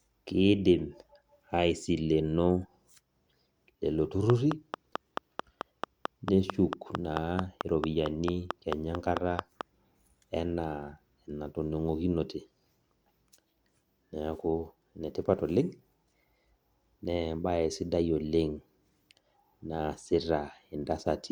kidim aisileno lolotururi neshuk na ropiyani enkata natoningunote neaku enetipat oleng na embae sidai oleng naasita ntasati